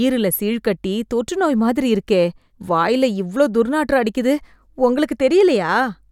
ஈறுல சீழ் கட்டி, தொற்றுநோய் மாதிரி இருக்கே... வாய்ல இவ்ளோ துர்நாற்றம் அடிக்குது, உங்களுக்கு தெரியலயா?